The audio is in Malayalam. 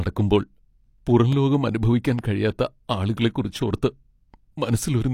നടക്കുമ്പോൾ പുറംലോകം അനുഭവിക്കാൻ കഴിയാത്ത ആളുകളെക്കുറിച്ചോർത്ത് മനസ്സിലൊരു